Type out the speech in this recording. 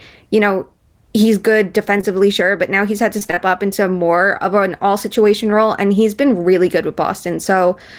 you know, he's good defensively, sure, but now he's had to step up into more of an all situation role, and he's been really good with Boston. So,